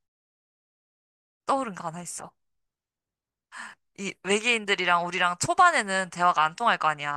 떠오른 거 하나 있어. 이 외계인들이랑 우리랑 초반에는 대화가 안 통할 거 아니야.